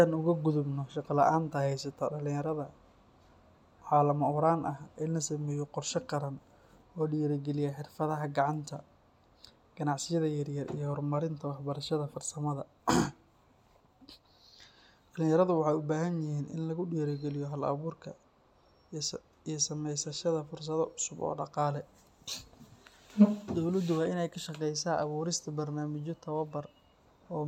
aan uga gudubno shaqo la’aanta haysata dhalinyarada, waxaa lama huraan ah in la sameeyo qorshe qaran oo dhiirrigeliya xirfadaha gacanta, ganacsiyada yaryar, iyo horumarinta waxbarashada farsamada. Dhalinyaradu waxay u baahan yihiin in lagu dhiirrigeliyo hal-abuurka iyo samaysashada fursado cusub oo dhaqaale. Dowladdu waa in ay ka shaqaysaa abuurista barnaamijyo tababar iyo